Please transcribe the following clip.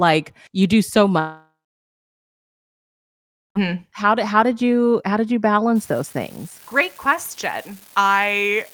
like you do so much mm-hmm. how did how did you how did you balance those things? Great question. I